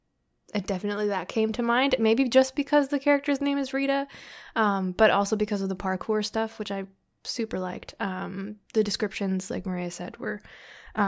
definitely that came to mind. Maybe just because the character's name is Rita, um, but also because of the parkour stuff, which I super liked. Um, the descriptions, like Maria said, were